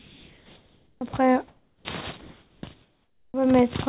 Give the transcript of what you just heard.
Après, on va mettre